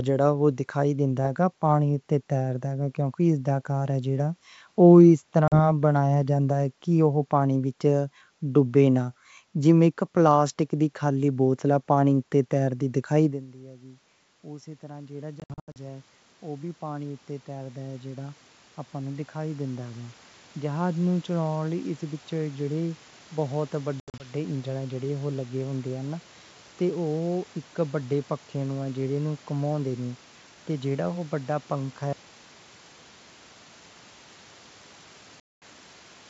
جڑا او دکھائی دیندا کہ پانی اتے تیر دا کیونکہ اس دا کار او اس طرح بنایا جاندا ہے کہ او پانی وچ ڈوبے گا۔ جے میں اک پلاسٹک دی خالی بوتل پانی وچ تیر دی دکھائے گی، اوسے طرح جڑا جہاز ہے او وی پانی وچ تیر دا جڑا اپنوں دکھائی دیندا ہے۔ جہاز نوں چلاؤن لئی جڑے بہت وڈے وڈے انجن لگے ہوندے ہیں تے اک وڈا پنکھا وی ہوندا جڑا کم کرے پانی